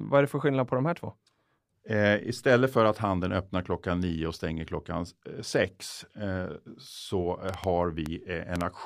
vad är det för skillnad på de här två? Eh, istället för att handeln öppnar klockan nio och stänger klockan sex eh, så har vi en